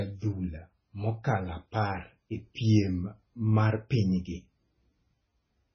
adhula mokalo apar e piem mar pinygi.